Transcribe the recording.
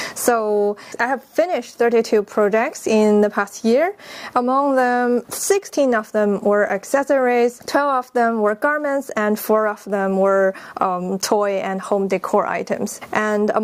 So I have finished 32 projects in the past year. Among them, 16 of them were accessories, 12 of them were garments, and 4 of them were um, toy and home decor items. And